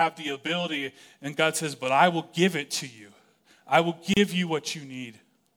have the ability. And God says, But I will give it to you. I will give you what you need.